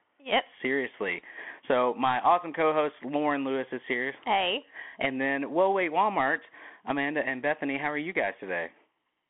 Yep. Seriously. So my awesome co-host Lauren Lewis is here. Hey. And then Whoa Wait Walmart, Amanda and Bethany, how are you guys today?